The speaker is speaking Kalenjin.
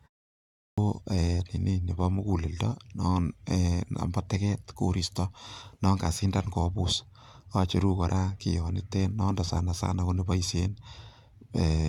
ee nini nebo muguleldo ee nombo teget, koristo non kasindan kobus. Acheru kionitet nondon sana sana koneboisie ee